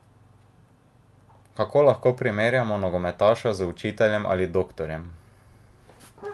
Kako lahko primerjamo nogometaša z učiteljem ali doktorjem?